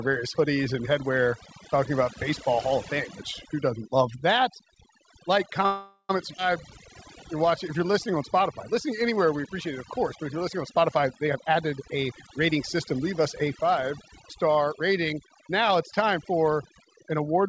various hoodies and headwear talking about baseball Hall of Fame, which who doesn't love that? Like, comment, subscribe. If you're watching, if you're listening on Spotify, listening anywhere, we appreciate it, of course. But if you're listening on Spotify, they have added a rating system. Leave us a five star rating. Now it's time for an award